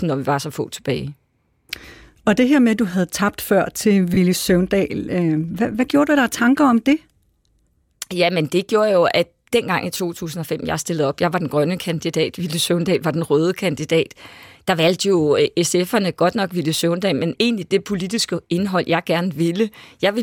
når vi var så få tilbage. Og det her med, at du havde tabt før til Ville Søvndal, øh, hvad, hvad gjorde du der tanker om det? Jamen, det gjorde jo, at dengang i 2005, jeg stillede op, jeg var den grønne kandidat, Ville Søvndal var den røde kandidat der valgte jo øh, SF'erne godt nok Ville Søvndag, men egentlig det politiske indhold, jeg gerne ville. Jeg